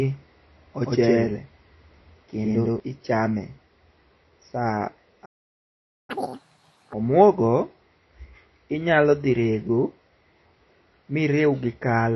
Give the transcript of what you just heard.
ochele kendo ichame sa abiryo. Omuogo inyalo dhi rego miriw gi kal